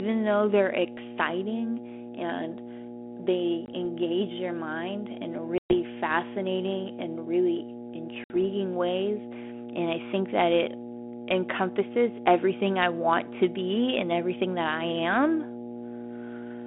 even though they're exciting and they engage your mind in really fascinating and really intriguing ways. And I think that it encompasses everything I want to be and everything that I am.